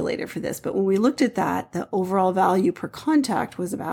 for this, but when we looked at that, the overall value per contact was about